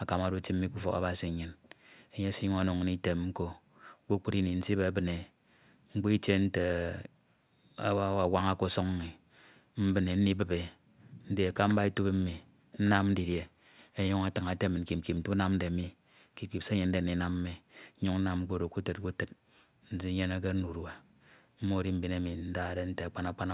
enye esinyuñ ono min mm'item nko kpukpru in nsibeb ee, mkpo itie note awawaña etubim mmi nnam didie enyuñ afiñ ete min kip kip note unamde mi, kio kip se enyemde ndinam mi, nnyin nnam mkpo Oro tutu kutid kutid nsinyeneke note akpan akpan